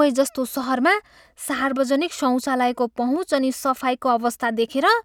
मुम्बईजस्तो सहरमा सार्वजनिक शौचालयको पहुँच अनि सफाइको अवस्था देखेर